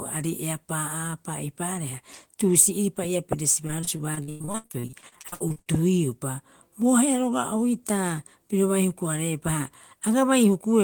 aarei eapaa'aapa eipaareha tuusi'iripa ii'aa persibaarusu baarii boatoi a utuiupa. Bo aheha roga'a oitaa piro bai huku- hareepa, ha aga bai hukupuepa.